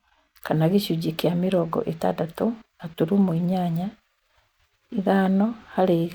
kana gĩcunjĩ kĩa mĩrongo ĩtandatũ gaturumo inyanya ithano harĩ